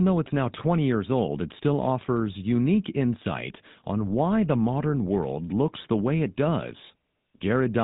though it's now 20 years old, it still offers unique insight on why the modern world looks the way it does. Jared